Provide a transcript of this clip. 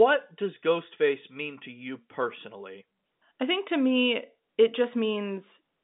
What does Ghostface mean to you personally? I think to me, it just means